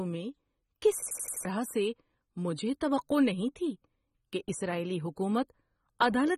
میں کسی طرح سے مجھے توقع نہیں تھی کہ اسرائیلی حکومت عدالت